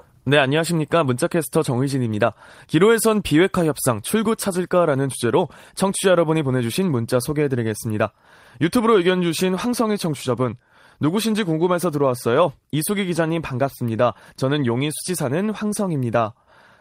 네, 안녕하십니까. 문자캐스터 정의진입니다. 기로에선 비핵화 협상 출구 찾을까라는 주제로 청취자 여러분이 보내주신 문자 소개해드리겠습니다. 유튜브로 의견 주신 황성희 청취자분, 누구신지 궁금해서 들어왔어요. 이수기 기자님 반갑습니다. 저는 용인 수지사는 황성입니다.